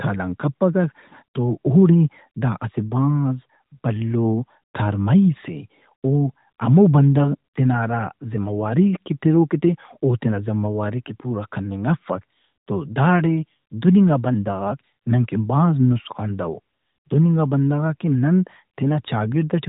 تالان کپکک۔ تو اوڑے دا اسہ بھاز بھلو تارمئیس اے۔ او ہمو بندغ تینا ہرا ذمہ واری ئے تروک اے تہِ او تینا ذمہ واریک ئے پورا کننگ افک۔ تو داڑے دہننگا بندغاک نن کہ بھاز نسخان دہ او۔ دہننگا بندغاک ئے نن تینا چاگڑد ئٹے